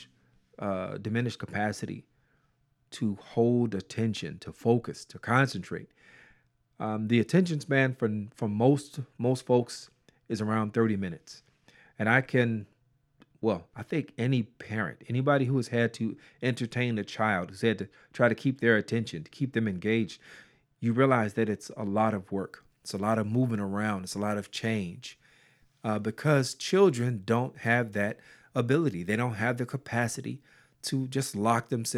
uh, diminished capacity to hold attention, to focus, to concentrate. Um, the attention span for for most most folks is around 30 minutes, and I can, well, I think any parent, anybody who has had to entertain a child, who's had to try to keep their attention, to keep them engaged, you realize that it's a lot of work. It's a lot of moving around. It's a lot of change uh, because children don't have that ability. They don't have the capacity to just lock themselves